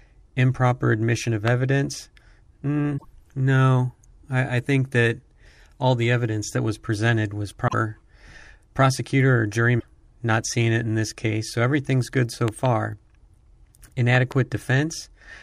Improper admission of evidence? Mm, no, I, I think that all the evidence that was presented was proper. Prosecutor or jury Not seeing it in this case, so everything's good so far. Inadequate defense?